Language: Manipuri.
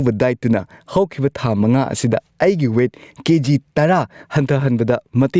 ꯗꯥꯏꯠꯇꯨꯅ ꯍꯧꯈꯤꯕ ꯊꯥ ꯵ ꯑꯁꯤꯗ ꯑꯩꯒꯤ ꯋꯦꯠ ꯀꯦꯖꯤ ꯱꯰ ꯍꯟꯊꯍꯟꯕꯗ ꯃꯇꯦꯡ